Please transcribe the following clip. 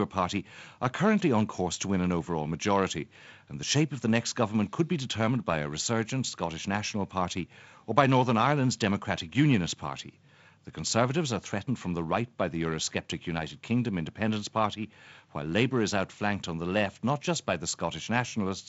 Party are currently on course to win an overall majority, and the shape of the next government could be determined by a resurgent Scottish National Party or by Northern Ireland's Democratic Unionist Party, the Conservatives are threatened from the right by the Eurosceptic United Kingdom Independence Party, while Labour is outflanked on the left not just by the Scottish Nationalists,